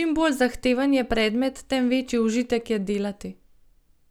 Čim bolj zahteven je predmet, tem večji užitek je delati.